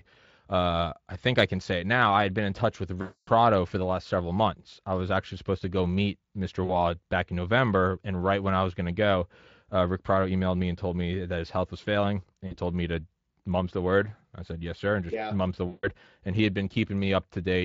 uh, I think I can say it now. I had been in touch with Rick Prado for the last several months. I was actually supposed to go meet Mr. Waugh back in November, and right when I was going to go, uh, Rick Prado emailed me and told me that his health was failing, and told me to mum's the word. I said yes, sir, and just yeah. mum's the word. And he had been keeping me up to date,